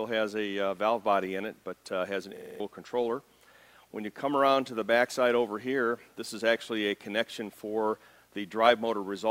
has a uh, valve body in it, but uh, has an integral controller. When you come around to the backside over here, this is actually a connection for the drive motor